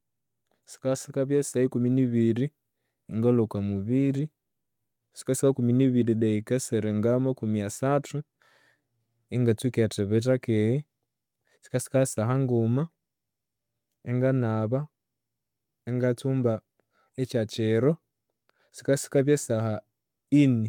sikasikabyasaha ikuminibiri, ingalhwa okwamubiri, sikasikabya saha ikumunibiri dakika esiringamakumi asathu, ingatsuka erithibitha keghe, sikasikabya saha nguma inganaba, ingatsumba ekyakyiro, sikasikabya saha ini,